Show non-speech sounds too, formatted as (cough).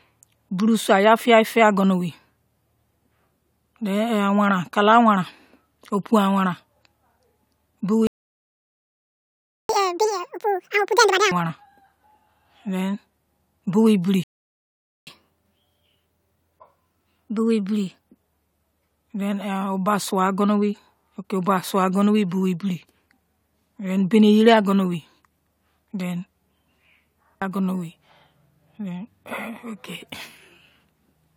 (hesitation) buru sai aya fiai fe ogonuwei me eh awaran, kala awaran o pu an waran bo eh baini, opu den di ba den anwaran. then bowei biri then o ba suo agonu wei ok we bo ason osonuwei bowei biri and baini yerin ogonuwei then agonuwei.